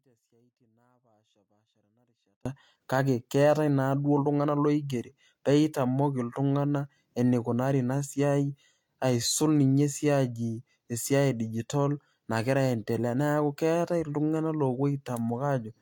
kake keetae naa duo itung'anak loigeri pee itamok iltung'anak eneikunari ina siai aisul ninye esiai ee digital nagira aendelea neaku keetae iltung'anak loopuo aitamok aajo